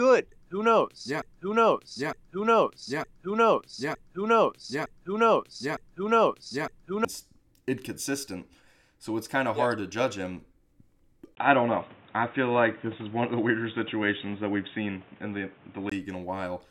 good. Who knows? Yeah, incons- inconsistent, so it's kind of yeah. hard to judge him. I don't know. I feel like this is one of the weirder situations that we've seen in the the league in a while,